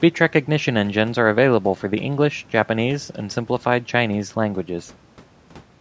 Speech recognition engines are available for the English, Japanese, and Simplified Chinese languages.